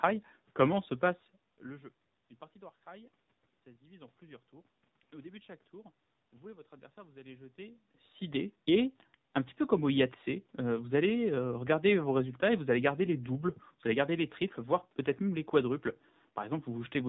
comment se passe le jeu une partie de Warcry ça se divise en plusieurs tours et au début de chaque tour vous et votre adversaire vous allez jeter 6 dés et un petit peu comme au IATC, euh, vous allez euh, regarder vos résultats et vous allez garder les doubles, vous allez garder les triples, voire peut-être même les quadruples. Par exemple, vous jetez vos